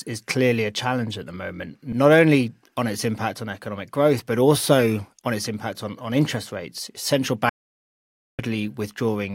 is clearly a challenge at the moment. Not only on its impact on economic growth, but also on its impact on, on interest rates. Central banks rapidly withdrawing